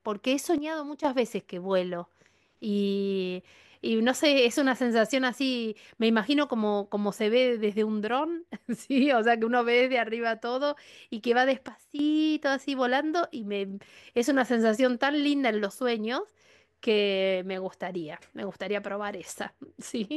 porque he soñado muchas veces que vuelo y, y no sé, es una sensación así, me imagino como, como se ve desde un dron, ¿sí? O sea, que uno ve desde arriba todo y que va despacito así volando y me, es una sensación tan linda en los sueños que me gustaría, me gustaría probar esa, sí,